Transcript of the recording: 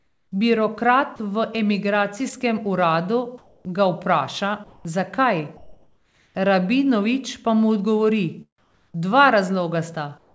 Birokrat v emigracijskem uradu ga vpraša, zakaj, Rabinovič pa mu odgovori: 'Dva razloga sta.